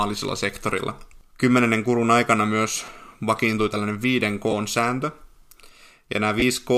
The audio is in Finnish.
maallisella sektorilla. Kymmenennen kurun aikana myös vakiintui tällainen viiden koon sääntö, ja nämä viisi